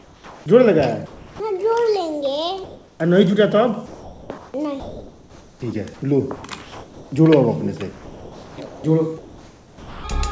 जोड़ लगाया है हाँ जोड़ लेंगे और नहीं जुटा तो अब नहीं ठीक है लो जोड़ो अब अपने से जोड़ो